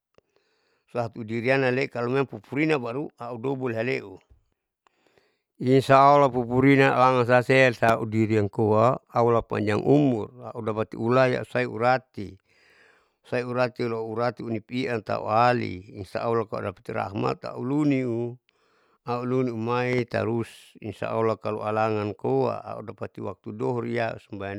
ustrahat diriam kalomemang pupurina baru audobol ihaleu insya allah pupurina amilasea diriam koa aupo panjang umur dapati urai ausa urai, saiurati lourati numa pian tahu ali insaya allah poaudapati rahmat aulunio auluni umai terus insya allah kalo auhalangan koa audapati waktu dohor ausumbayan